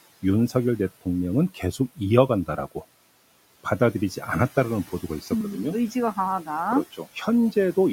윤석열 대통령은 계속 이어간다라고 받아들이지 않았다라는 보도가 있었거든요. 음, 의지가 강하다. 그렇죠. 현재도